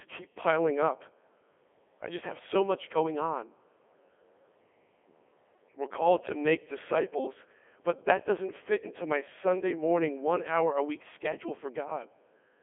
keep piling up. I just have so much going on. We're called to make disciples, but that doesn't fit into my Sunday morning, one hour a week schedule for God.